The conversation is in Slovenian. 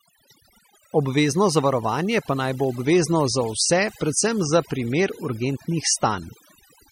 Obvezno zavarovanje pa naj bo obvezno za vse predvsem za primer urgentnih stanj.